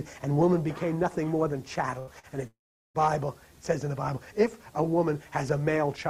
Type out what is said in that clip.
and woman became nothing more than chattel. And it Bible, it says in the Bible, if a woman has a male